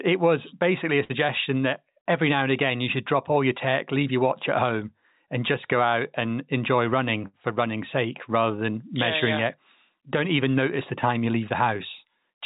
it was basically a suggestion that every now and again you should drop all your tech, leave your watch at home, and just go out and enjoy running for running's sake rather than measuring yeah, yeah. it. Don't even notice the time you leave the house.